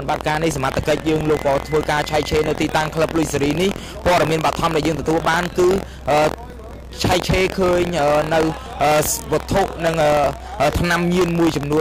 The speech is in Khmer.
តិបត្តិការនេះសមត្ថកិច្ចយើងលោកក៏ធ្វើការឆៃឆេរនៅទីតាំងក្លឹបលុយសេរីនេះព័ត៌មានបាត់ធំដែលយើងទទួលបានគឺឆៃឆេឃើញនៅវត្ថុនិងថ្នាំញៀនមួយ ចំនួ